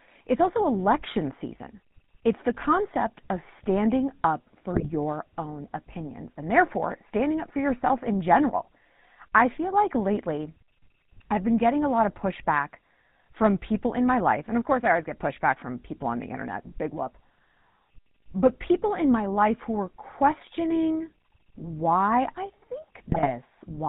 It's also election season. It's the concept of standing up for your own opinions and therefore standing up for yourself in general. I feel like lately I've been getting a lot of pushback from people in my life. And of course, I always get pushback from people on the internet, big whoop. But people in my life who are questioning why I think this, why